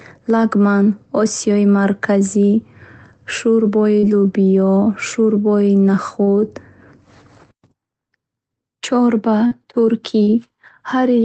лагман (осиёи марказӣ, шӯрбои лӯбиё, шӯрбои нахӯд, гаспачо (испанӣ), фо (виетнамӣ), чорба (туркӣ). Ҳар